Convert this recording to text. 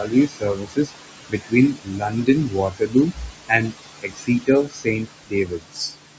hourly services between London Waterloo and Exeter Saint Davids.